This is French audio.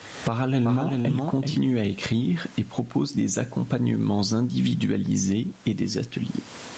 Parallèlement, elle continue à écrire, et propose des accompagnements individualisés et des ateliers.